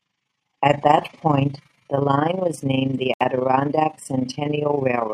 At that point, the line was named the Adirondack Centennial Railroad.